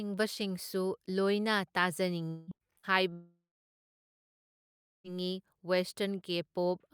ꯇꯥꯖꯅꯤꯡꯕꯁꯤꯡꯁꯨ ꯂꯣꯏꯅ ꯇꯥꯖꯅꯤꯡꯉꯤ ꯍꯥꯏꯕꯗꯤ ꯇꯥꯖꯅꯤꯡꯢ, ꯋꯦꯁꯇꯔꯟ ꯀꯦ ꯄꯣꯞ